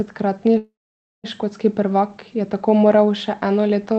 škotski prvak je tako moral še eno leto